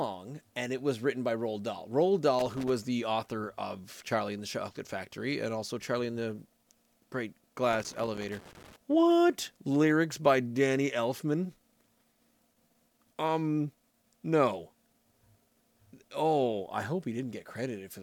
song, and it was written by Roald Dahl. Roald Dahl, who was the author of Charlie and the Chocolate Factory, and also Charlie and the Great Glass Elevator. What lyrics by Danny Elfman? Um, no. Oh, I hope he didn't get credited for